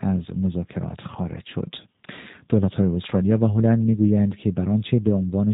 از مذاکرات خارج شد. های استرالیا و هلند میگویند که بر آنچه به عنوان